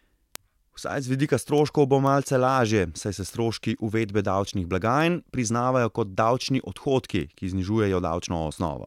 Vsaj z vidika stroškov bo malce lažje, saj se stroški uvedbe davčnih blagajn priznavajo kot davčni odhodki, ki znižujejo davčno osnovo.